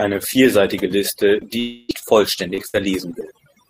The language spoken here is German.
eine vierseitige Liste, die nicht vollständig verlesen will.